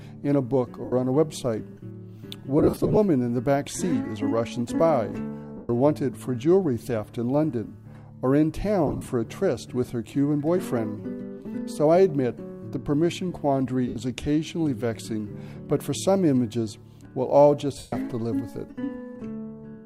in a book, or on a website. What if the woman in the back seat is a Russian spy, or wanted for jewelry theft in London, or in town for a tryst with her Cuban boyfriend? So I admit, the permission quandary is occasionally vexing, but for some images, we'll all just have to live with it.